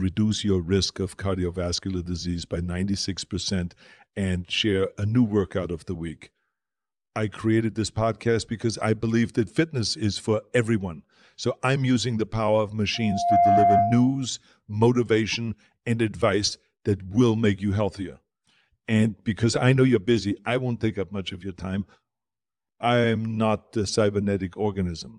reduce your risk of cardiovascular disease by 96% and share a new workout of the week. I created this podcast because I believe that fitness is for everyone. So I'm using the power of machines to deliver news, motivation, and advice that will make you healthier. And because I know you're busy, I won't take up much of your time. I am not a cybernetic organism,